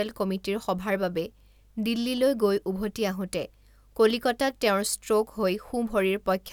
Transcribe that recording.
কমিটিৰ সভাৰ বাবে দিল্লীলৈ গৈ উভতি আহোঁতে কলিকতাত তেওঁৰ ষ্ট্ৰ'ক হৈ সোঁভৰিৰ